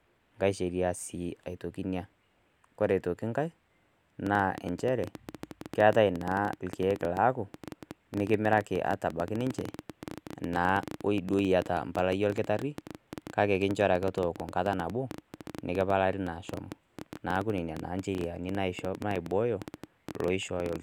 enkai sheria sii aitoki ina. Ore aitoki enkai naa nchere, ore aitoki enkai naa nchere, keatai naa ilkeek laaku, mekimiraki ata abaiki ninche anaa woi duo iata empalai oldakitari, kake kinchori ake tooko enkata nabo, nekipalaari naa shomo. Neaku nena naa incheriani naisho naibooyo iloishooyo